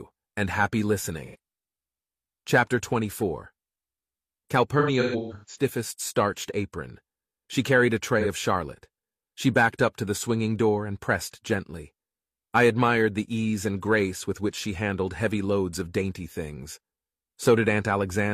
and happy listening. Chapter 24 Calpurnia wore her stiffest starched apron. She carried a tray of Charlotte. She backed up to the swinging door and pressed gently. I admired the ease and grace with which she handled heavy loads of dainty things. So did Aunt Alexandra,